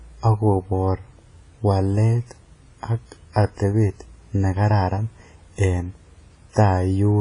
akopor walet ak atepet nekaran eng tai yuno